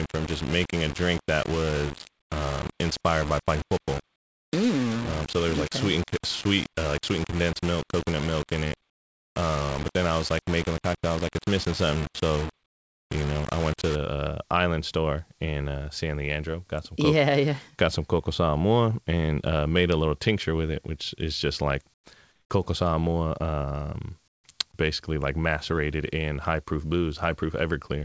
from just making a drink that was um, inspired by Pani Popo. Mm. Um, so there was like okay. sweet and co- sweet, uh, like sweet and condensed milk, coconut milk in it. Um, but then I was like making the cocktail. I was like, it's missing something. So you know, I went to the uh, island store in uh, San Leandro, got some coco, yeah, yeah. got some koko Samoa and uh, made a little tincture with it, which is just like koko Samoa, um, basically like macerated in high proof booze, high proof Everclear.